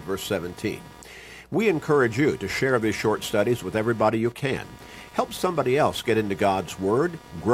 verse 17. We encourage you to share these short studies with everybody you can. Help somebody else get into God's Word, grow